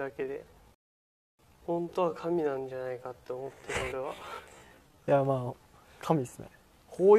だけで本当は神なんじゃないかって思って俺は いやまあ神ですね包